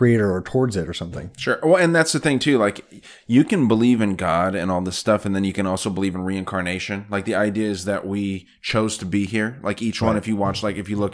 creator or towards it or something. Sure. Well, and that's the thing too. Like you can believe in God and all this stuff, and then you can also believe in reincarnation. Like the idea is that we chose to be here. Like each right. one, if you watch, like if you look